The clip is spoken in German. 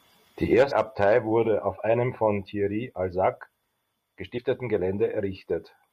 Die erste Abtei wurde auf einem von Thierry d’Alsace gestifteten Gelände errichtet.